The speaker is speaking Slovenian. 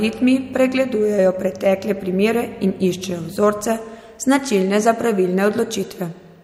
Algoritmi pregledujejo pretekle primere in iščejo vzorce, značilne za pravilne odločitve.